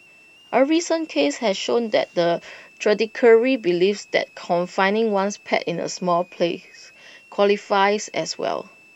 A recent case has shown that the judiciary believes that confining one's pet in A small place qualifies as well